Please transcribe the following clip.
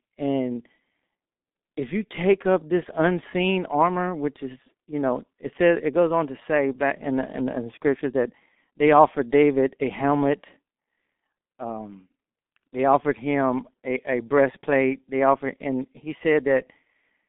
And if you take up this unseen armor, which is, you know, it says it goes on to say back in the, in the, scriptures that they offered David a helmet. Um, they offered him a, a breastplate. They offered, and he said that